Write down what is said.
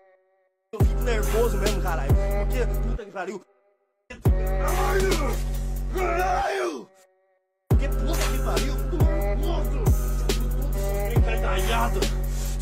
Eu fico nervoso mesmo, caralho Porque, puta que pariu Caralho! Caralho! Porque puta que pariu, fico nervoso Tudo sofrendo tá